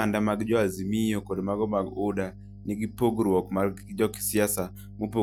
oganda mag jo Azimio kod mago mag UDA nigi pogruok mag jo kisiasa mopogore